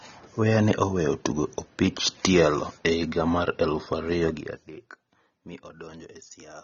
Picha: AFP Weah ne oweyo tugo opich tielo e higa mar elufu ariyo gi adek mi odonjo e siasa.